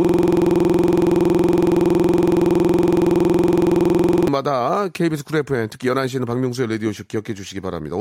오늘 곳마다 KBS 쿨 FM 특히 1 1시는 박명수의 라디오쇼 기억해 주시기 바랍니다.